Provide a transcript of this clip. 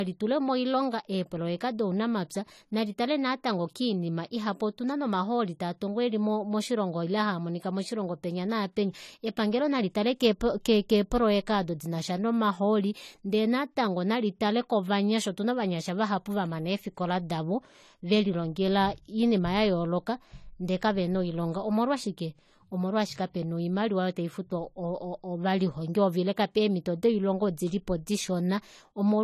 Nalitule moilonga eepoloyeka dounamapya nali tale natango koinima ihapu otuna nomahooli tatongwa eli mo moshilongo ile haamonika moshilongo penya naapenya epangelo nalitale keepo keepoloyeka aado dinasha nomahooli ndee natango nali tale kovanyasha otuna ovanyasha vahapu vamana eefikola davo velilongela iinima yayooloka ndee kavena oilonga omolwashike omolwaasho kapena oimaliwa aayo taifutu o- o- ovalihongi ile kape eemito doilonga odilipo dishona